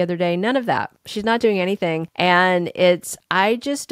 other day. None of that. She's not doing anything. And it's, I just